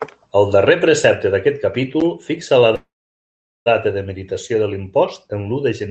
El darrer precepte d'aquest capítol fixa la data de meritació de l'impost en l'u de